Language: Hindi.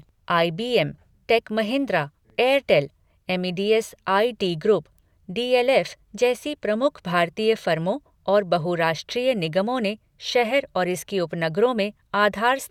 I B M , Tech Mahindra, Airtel, Amadeus I T Group, D L F. जैसी प्रमुख भारतीय फर्मों और बहुराष्ट्रीय निगमों ने शहर और इसके उपनगरों में आधार